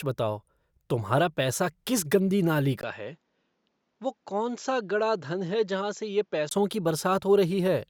बताओ तुम्हारा पैसा किस गंदी नाली का है? वो कौन सा गड़ा धन है जहाँ से ये पैसों की बरसात हो रही है।